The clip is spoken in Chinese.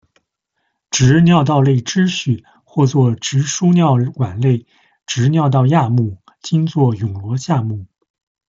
直尿道类支序，或作直输尿管类、直尿道亚目，今作蛹螺下目。